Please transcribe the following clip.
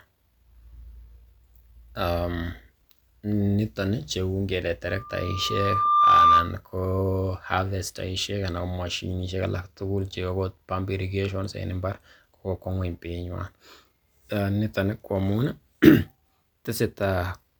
Niton ii, cheu ngele terektaishek anan ko harvesterishek anan ko moshinisiek alak tugul cheu ot pump irrigation en mbar ko kokwo ng'weny beinywan. Niton ii ko amun tesetai